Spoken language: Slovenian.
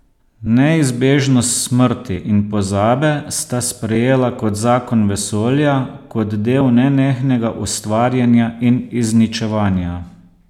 Neizbežnost smrti in pozabe sta sprejela kot zakon vesolja, kot del nenehnega ustvarjanja in izničevanja.